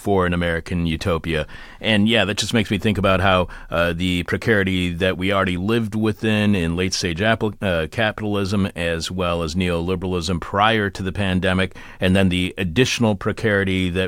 for an American utopia. And yeah, that just makes me think about how uh, the precarity that we already lived within in late stage uh, capitalism as well as neoliberalism prior to the pandemic, and then the additional precarity that